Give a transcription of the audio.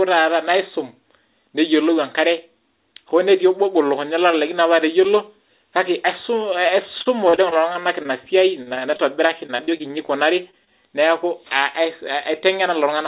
naisum neyiolou enkare hoo netii obolo ogol elukunya otalaikine apa atayiolo kake aisuma oleng lelo tunganak ina siai naitobiraki najoki inji eikunari neeku aitengen lelo tunganak